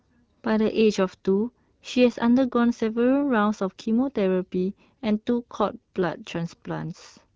by the age of two she has undergone several rounds of chemotherapy and two cord blood transplants